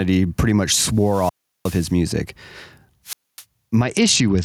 pretty much swore music. My issue with